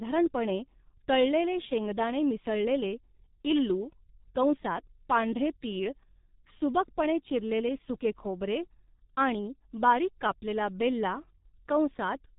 साधारणपणे तळलेले शेंगदाणे मिसळलेले 'इल्लू' कंसात पांढरे तीळ, सुबकपणे चिरलेले सुके खोबरे आणि बारीक कापलेला बेल्ला कंसात